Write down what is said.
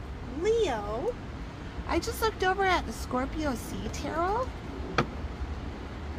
Leo. I just looked over at the Scorpio Sea Tarot.